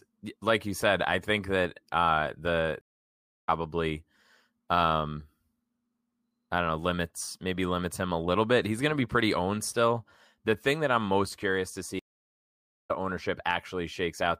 like you said, I think that uh the probably um I don't know, limits maybe limits him a little bit. He's going to be pretty owned still. The thing that I'm most curious to see the ownership actually shakes out